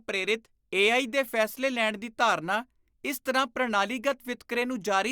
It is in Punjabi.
ਪ੍ਰੇਰਿਤ ਏਆਈ ਦੇ ਫੈਸਲੇ ਲੈਣ ਦੀ ਧਾਰਨਾ, ਇਸ ਤਰ੍ਹਾਂ ਪ੍ਰਣਾਲੀਗਤ ਵਿਤਕਰੇ ਨੂੰ ਜਾਰੀ